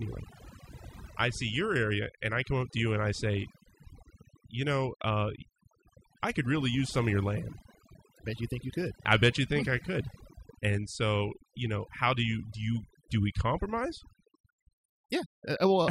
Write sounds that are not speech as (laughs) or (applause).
anyway. I see your area, and I come up to you and I say, you know, uh, I could really use some of your land. I bet you think you could. I bet you think I could. (laughs) And so, you know, how do you do you do we compromise? Yeah. Uh, well,